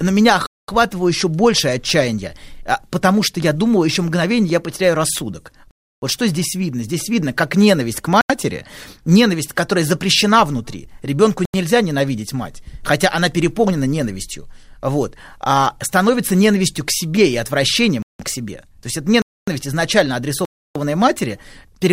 На меня охватывало еще большее отчаяние, а, потому что я думал, еще мгновение я потеряю рассудок. Вот что здесь видно? Здесь видно, как ненависть к матери, ненависть, которая запрещена внутри. Ребенку нельзя ненавидеть мать, хотя она переполнена ненавистью. Вот. А становится ненавистью к себе и отвращением к себе. То есть эта ненависть, изначально адресованная матери,